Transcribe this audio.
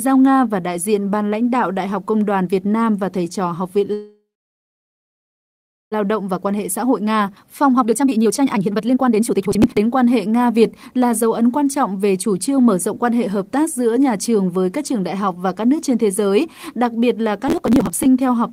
giao Nga và đại diện Ban lãnh đạo Đại học Công đoàn Việt Nam và thầy trò Học viện Lao động và Quan hệ xã hội Nga. Phòng học được trang bị nhiều tranh ảnh hiện vật liên quan đến Chủ tịch Hồ Chí Minh, đến quan hệ Nga-Việt là dấu ấn quan trọng về chủ trương mở rộng quan hệ hợp tác giữa nhà trường với các trường đại học và các nước trên thế giới, đặc biệt là các nước có nhiều học sinh theo học